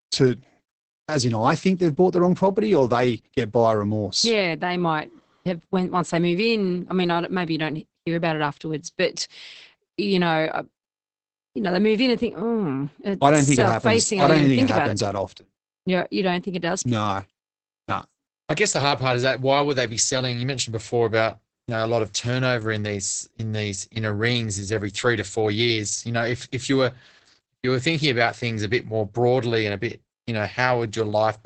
to, as you know, I think they've bought the wrong property or they get buyer remorse? Yeah, they might have went once they move in. I mean, I, maybe you don't hear about it afterwards, but you know, uh, you know, they move in and think, oh, I don't think it happens. I don't, I think, think, it happens it. that often. You you don't think it does? No, no. I guess the hard part is that why would they be selling? You mentioned before about you know a lot of turnover in these in these inner rings is every three to four years. You know, if if you were you were thinking about things a bit more broadly and a bit, you know, how would your life